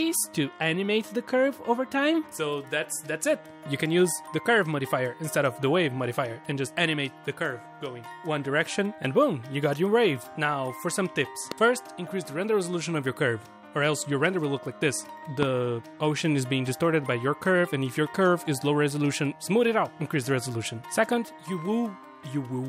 keys to animate the curve over time. So that's that's it. You can use the curve modifier instead of the wave modifier and just animate the curve going one direction and boom, you got your wave. Now for some tips. First, increase the render resolution of your curve or else your render will look like this. The ocean is being distorted by your curve, and if your curve is low resolution, smooth it out, increase the resolution. Second, you will, you will,